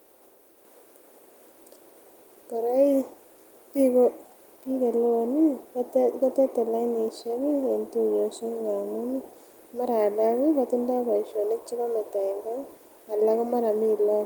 Kora ih biik elewon ih kotete lainishek en tuiyoshek amun ih mara alak kotindoo boisionik chekometo en kot anan mara mi look